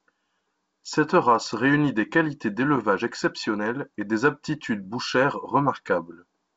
Cette race réunit des qualités d’élevage exceptionnelles et des aptitudes bouchères remarquables.